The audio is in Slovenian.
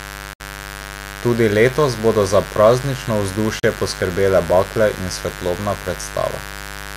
Tudi letos bodo za praznično vzdušje poskrbele bakle in svetlobna predstava.